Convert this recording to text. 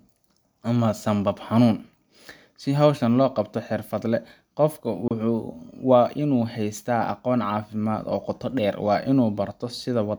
ama sanbab xanuun. Si hawshan loo qabto si xirfad leh, qofka waa inuu haystaa aqoon caafimaad oo qoto dheer. Waa inuu barto sida